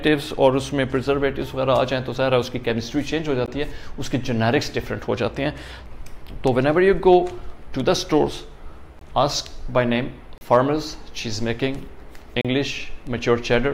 additives और उसमें preservative वगैरह आ जाएँ तो ज़्यादा उसकी केमिस्ट्री चेंज हो जाती है उसकी जेनेरिक्स डिफरेंट हो जाते हैं तो whenever you go to the stores ask by name farmers cheese making English mature cheddar